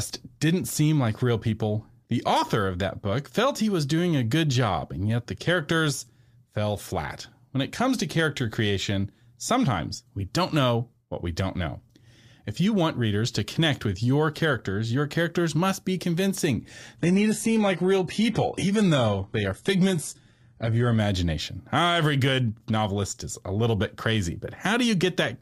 didn't seem like real people? The author of that book felt he was doing a good job, and yet the characters fell flat. When it comes to character creation, sometimes we don't know what we don't know. If you want readers to connect with your characters, your characters must be convincing. They need to seem like real people, even though they are figments of your imagination. every good novelist is a little bit crazy, but how do you get that